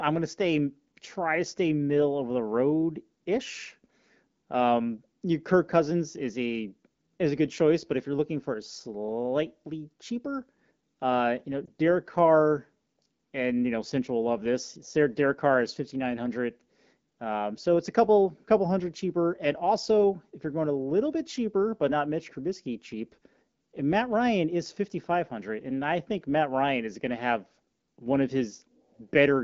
I'm gonna stay to stay mill of the road ish. Um, you Kirk Cousins is a is a good choice, but if you're looking for a slightly cheaper, uh, you know Derek Carr, and you know Central will love this. Sarah Derek Carr is 5,900. Um, so it's a couple couple hundred cheaper, and also if you're going a little bit cheaper, but not Mitch Trubisky cheap, Matt Ryan is 5,500, and I think Matt Ryan is going to have one of his better